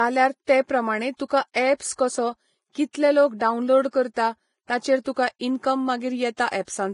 जाल्यार तेप्रमाणे तुका एप्स कसो, कितले लोक डाउनलोड करता, ताचेर तुका इन्कम मागीर येता एप्सांचो.